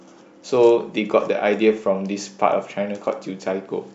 so they got the idea from this part of China called Jiu-Zhai-Gou